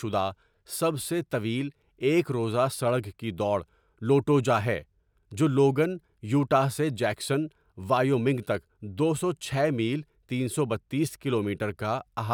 شدہ سب سے طویل ایک روزہ سڑک کی دوڑ لوٹوجا ہے جو لوگن، یوٹاہ سے جیکسن، وائیومنگ تک دو سو چھ میل تین سو بتیس کلومیٹر کا